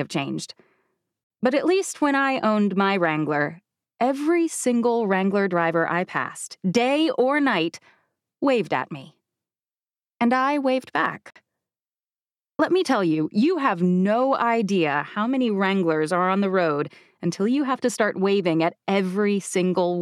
have changed. But at least when I owned my Wrangler, every single Wrangler driver I passed, day or night, waved at me. And I waved back. Let me tell you, you have no idea how many Wranglers are on the road until you have to start waving at every single